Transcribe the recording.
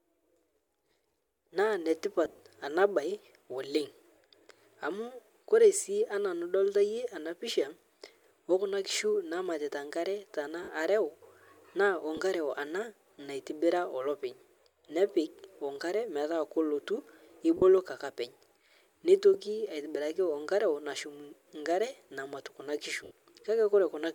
Naa netipaat ana bayi oleng, amu kore sii ana nidolita iyee ana pishaa okuna nkishuu naamiritaa nkaare tana areuu naa onkareu ana naitibiraa olepeeny' nepiik onkaare meetai kolotuu ibooloki ake apeeny'. Neitokii aitibiraki onkaare onashuum namatuum kuna nkishuu. Kaki kore kuna